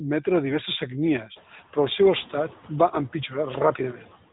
sotmetre a diverses sagnies, però el seu estat va empitjorar ràpidament.